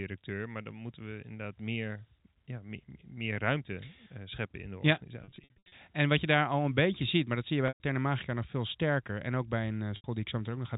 directeur, maar dan moeten we inderdaad meer ja, meer, meer ruimte eh, scheppen in de organisatie. En wat je daar al een beetje ziet, maar dat zie je bij Laterne Magica nog veel sterker. En ook bij een eh, school die ik zo ook nog ga